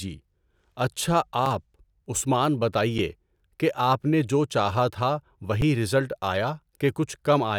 جی: اچھا آپ، عثمان بتایئے، کہ آپ نے جو چاہا تھا وہی ریزلٹ آیا کہ کچھ کم